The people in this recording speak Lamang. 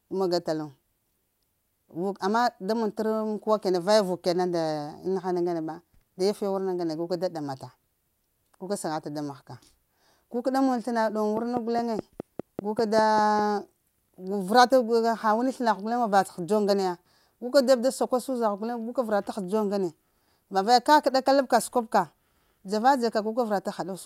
magatalo, vuk ama da mog ter amkwa kena vaye vuk kena nda ina hana ngana ba, da yaf ta wurna ŋgane gu ka da ɗamata guka saŋa ta da mahga. Kukəɗa sləna ɗam wurna gulene guka daa, vərata ha wani sləna guleŋ wo hə dzoŋ gəna ya guka dzeɓ da sakwa suzagh guleŋ vərata hə dzon ŋgane va vaje ka kəɗa ka gu ka labta səkuka, dza va dza ka gu ka vəra ta haɗaf